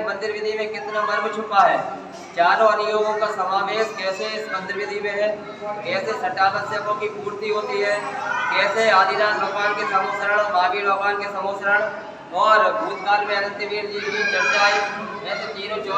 मंदिर विधि में कितना मर्म छुपा है चारों अनियोगों का समावेश कैसे इस मंदिर विधि में है कैसे सटावश्यकों की पूर्ति होती है कैसे आदिनाथ भगवान के समोसरण महावीर भगवान के समोसरण और भूतकाल में अनंतवीर जी की चर्चा ऐसे तीनों